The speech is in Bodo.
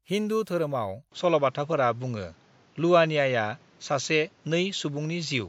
"हिन्दु धोरोमाव, सल'बाथाफोरा बुङो लुवानियाया सासे 2-सुबुंनि जिउ।"